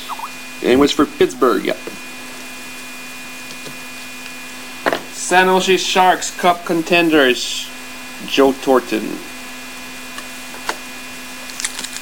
and was for Pittsburgh. Yep. San Jose Sharks Cup contenders, Joe Thornton.